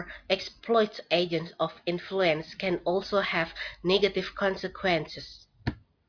exploit agents of influence can also have negative consequences.